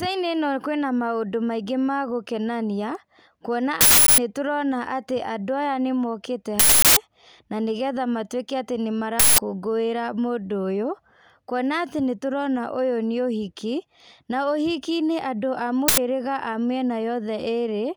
inĩ ĩno kwĩna mũndũ maingĩ ma gũkenania, kũona atĩ nĩtũrona atĩ andũ aya nĩmokĩte hamwe na nĩgetha matũĩke atĩ nĩmarakũngũĩra mũndũ ũyũ, kũona atĩ nĩ tũrona ũyũ nĩ ũhiki, na ũhiki inĩ andũ a mũhĩrĩga a mĩena yothe ĩrĩ